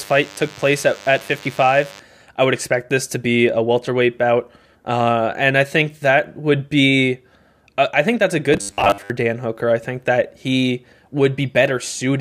fight took place at, at 55. I would expect this to be a welterweight bout. Uh, and I think that would be uh, I think that's a good spot for Dan Hooker. I think that he would be better suited